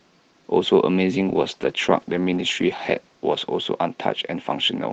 also amazing was the truck the ministry had was also untouched and functional